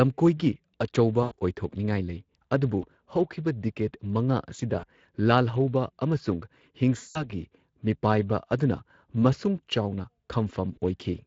ꯂꯝꯀꯣꯢꯒꯤ ꯑꯆꯧꯕ ꯑꯣꯏꯊꯣꯛꯅꯤꯉꯥꯏ ꯂꯩ ꯑꯗꯨꯕꯨ ꯍꯧꯈꯤꯕ ꯗꯦꯀꯦꯗ ꯃꯉꯥ ꯑꯁꯤꯗ ꯂꯥꯜꯍꯧꯕ ꯑꯃꯁꯨꯡ ꯍꯤꯡꯁꯥꯒꯤ ꯃꯤꯄꯥꯏꯕ ꯑꯗꯨꯅ ꯃꯁꯨꯡ ꯆꯥꯎꯅ ꯈꯝꯐꯝ ꯑꯣꯏꯈꯤ꯫